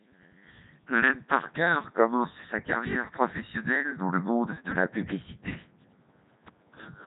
Alan Parker commence sa carrière professionnelle dans le monde de la publicité.